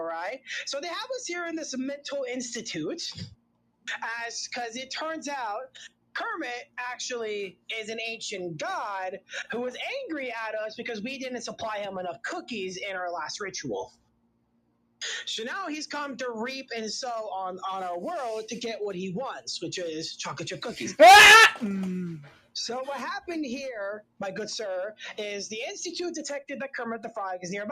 alright. So they have us here in this mental institute. As because it turns out Kermit actually is an ancient god who was angry at us because we didn't supply him enough cookies in our last ritual. So now he's come to reap and sow on, on our world to get what he wants, which is chocolate chip cookies. So what happened here, my good sir, is the Institute detected that Kermit the Frog is